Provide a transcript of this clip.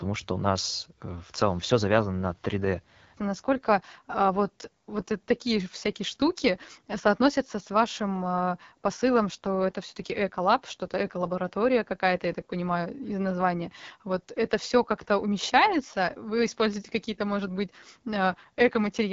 что у нас э, в целом все завязано на 3D насколько а, вот вот такие всякие штуки э, соотносятся с вашим э, посылом, что это все-таки эколаб, что-то эколаборатория какая-то, я так понимаю, из названия. Вот это все как-то умещается? Вы используете какие-то, может быть, э, эко материалы